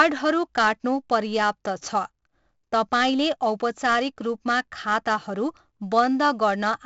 कार्डहरू काट्नु पर्याप्त छ, तपाईँले औपचारिक रूपमा खाताहरू बन्द गर्न